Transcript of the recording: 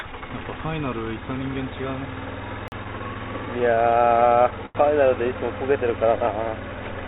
ぱファイナル行った人間違うね。いやファイナルでいつも焦げてるからな。やっ